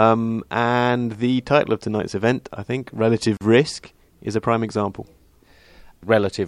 Um, and the title of tonight's event, I think, Relative Risk, is a prime example relative